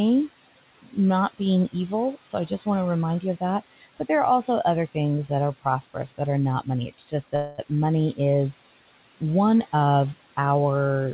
money not being evil. So I just want to remind you of that. But there are also other things that are prosperous that are not money. It's just that money is one of our